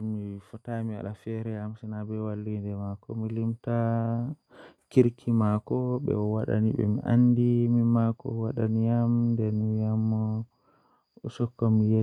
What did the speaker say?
Foti hoɗde laawol ngal e seede, ngal ɓuri aɗa waawataa wi'ude. Foti bimbiɗɗude laawol ngal ndi e kaayri e kuuɓu to ndin aɗa waɗi daɗɗo. Aɗa woni, foti beydude ko goɗɗum. So ndiyam foti firti ɗum ko caɗeele ngal, foti njiytee